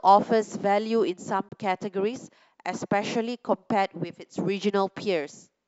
offers value in some categories especially compared with its regional peers